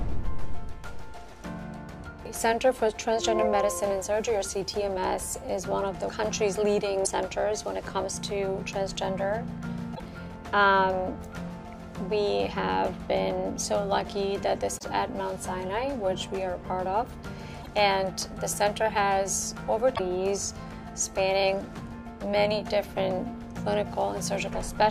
The Center for Transgender Medicine and Surgery, or CTMS, is one of the country's leading centers when it comes to transgender Um, we have been so lucky that the at Mount Sinai, which we are a part of. And the center has over employees spanning many different clinical and surgical